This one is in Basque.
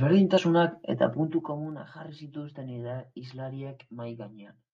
Ezberdintasunak eta puntu komunak jarri zituzten hizlariek mahai gainean.